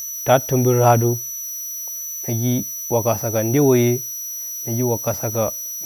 ta tɨmbirhad0ə nagi wakasa ka nolyeweye, wakasa ka